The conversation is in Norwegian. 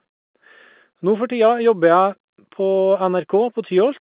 Nå for tida jobber jeg på NRK, på Tyholt.